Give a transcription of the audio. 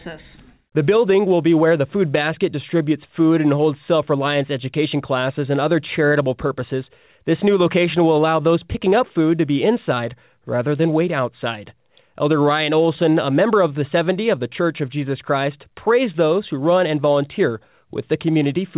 crisis. The building will be where the food basket distributes food and holds self reliance education classes and other charitable purposes. This new location will allow those picking up food to be inside rather than wait outside. Elder Ryan Olson, a member of the 70 of the Church of Jesus Christ, praised those who run and volunteer with the community food